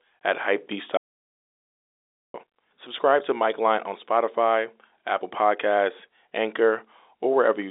at hypebeast.com Subscribe to Mic Line on Spotify, Apple Podcasts, Anchor, or wherever you